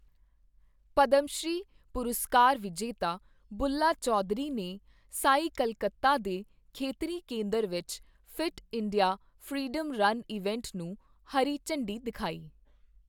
ਪਦਮਸ਼੍ਰੀ ਪੁਰਸਕਾਰ ਵਿਜੇਤਾ ਬੁੱਲਾ ਚੌਧਰੀ ਨੇ ਸਾਈ ਕੱਲਕੱਤਾ ਦੇ ਖੇਤਰੀ ਕੇਂਦਰ ਵਿੱਚ fit India freedom run event ਨੂੰ ਹਰੀ ਝੰਡੀ ਦਿਖਾਈ